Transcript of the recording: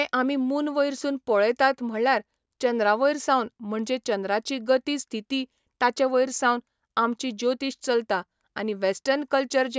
आमी मून वयरसून पळयतात म्हणल्यार चंद्रा वयर सावन म्हणजें चंद्राची गती स्थिती ताचे वयर सावन आमची ज्योतीश चलता आनी वॅस्टर्न कल्चर जें